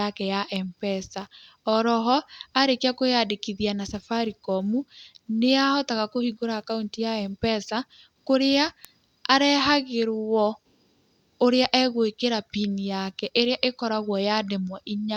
yake ya Mpesa. Oro ho arĩkia kåĩyandĩkithia na Safaricom, nĩ ahotaga kũhingũra akaũnti ya Mpesa kũrĩa arehagĩrwo ũrĩa egwĩkĩra pin yake ĩrĩa ĩkoragwo ya ndemwa inya,